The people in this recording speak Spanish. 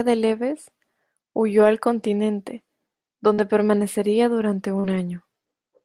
de Lewes huyó al continente, donde permanecería durante un año.